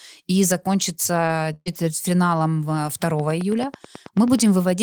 и закончатся четвертьфиналом 2 э, июля, мы будем выводить